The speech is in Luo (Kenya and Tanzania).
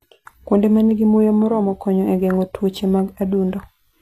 Kuonde ma nigi muya moromo konyo e geng'o tuoche mag adundo.